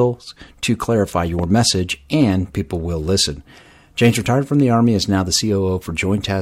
to clarify your message, and people will listen. James retired from the Army is now the COO for Joint Task